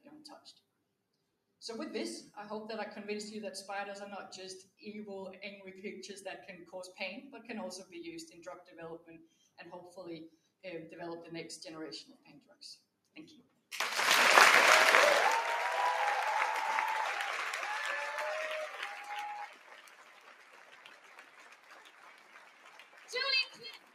untouched. So with this, I hope that I convinced you that spiders are not just evil, angry creatures that can cause pain, but can also be used in drug development and hopefully uh, develop the next generation of pain drugs. Thank you.